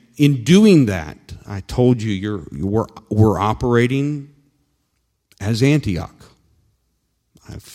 in doing that, I told you you're, we're, we're operating as Antioch. I've